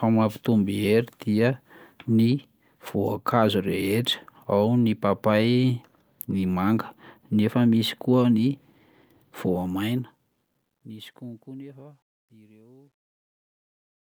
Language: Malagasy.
fa mampitombo hery dia ny voankazo rehetra, ao ny papay, ny manga; nefa misy koa ny voamaina, misy konko nefa ireo